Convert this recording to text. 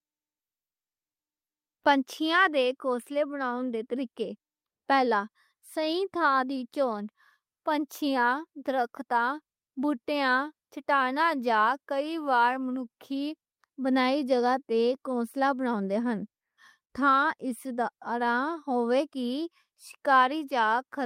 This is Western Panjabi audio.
پنچیاں دے کوسلے بناؤن دے طریقے پہلا، صحیح تھاں دی چون: پنچیاں درختاں، بوٹیاں، چٹاناں جاں کئی واری منکھی بنائی جگہ تے کوسلا بناؤن دے ہن۔ تھاں اِسدراں ہووے کی شکاری جاں